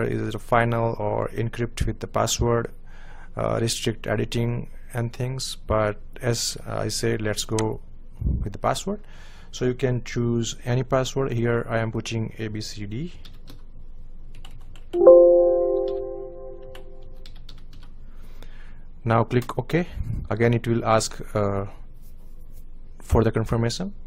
is it a final or encrypt with the password uh, restrict editing and things but as I say, let's go with the password so you can choose any password here I am putting ABCD now click OK again it will ask uh, for the confirmation